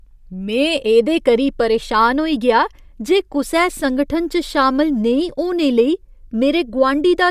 में एह्दे करी परेशान होई गेआ जे कुसै संगठन च शामल नेईं होने लेई मेरे गोआंढी दा